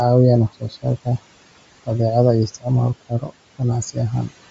caawiyaan wax soo saarka badeecadaha loo isticmaali karo ganacsi ahaan.